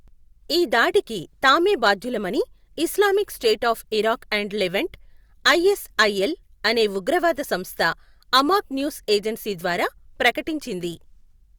ఈ దాడికి తామే బాధ్యులమని Islamic State of Iraq and Levant, ISIL అనే ఉగ్రవాద సంస్థ అమాక్ న్యూస్ ఏజెన్సీ ద్వారా ప్రకటించింది.